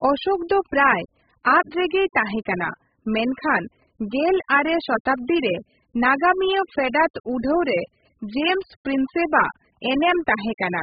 ᱚᱥᱳᱠ ᱫᱚ ᱯᱨᱟᱭ ᱟᱫ ᱨᱮᱜᱮᱭ ᱛᱟᱦᱮᱸᱠᱟᱱᱟ, ᱢᱮᱱᱠᱷᱟᱱ ᱑᱙ ᱥᱚᱛᱟᱵᱽᱫᱤ ᱨᱮ, ᱱᱟᱜᱟᱢᱤᱭᱟᱹ ᱯᱷᱮᱰᱟᱛ ᱩᱰᱷᱟᱹᱣ ᱨᱮ ᱡᱮᱢᱥ ᱯᱨᱤᱱᱥᱮᱯ ᱟᱜ ᱮᱱᱮᱢ ᱛᱟᱦᱮᱸᱠᱟᱱᱟ